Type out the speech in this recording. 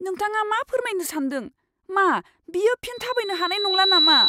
नोंथाङा मा फोरमायनो सान्दों? मा बियो फिन थाबायनो हानाय नंला नामा?